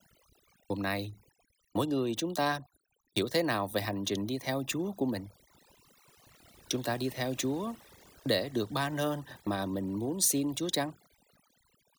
Hôm nay, mỗi người chúng ta hiểu thế nào về hành trình đi theo Chúa của mình? Chúng ta đi theo Chúa để được ban ơn mà mình muốn xin Chúa chăng?